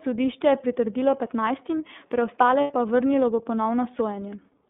sodišče je pritrdilo petnajstim, preostale pa vrnilo v ponovno sojenje.